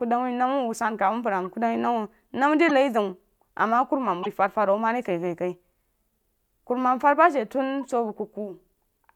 ku dəng wuh nama wuh sankam bəng mpər ah məng nama di nai zeun ama kuruman bəi fad fad wuh mari kah, kah, kurumam fad ba she tun so bəng ku ku